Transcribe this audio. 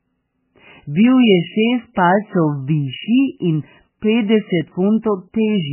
Bil je šest palcev višji in petdeset funtov težji.